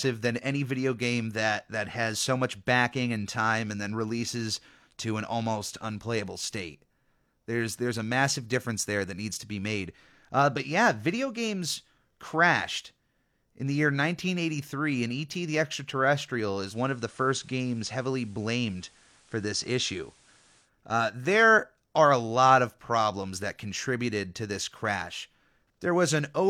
than any video game that, that has so much backing and time and then releases to an almost unplayable state. There's, there's a massive difference there that needs to be made. Uh, but yeah, video games crashed in the year 1983, an E.T. the Extraterrestrial is one of the first games heavily blamed for this issue. Uh, there are a lot of problems that contributed to this crash. There was an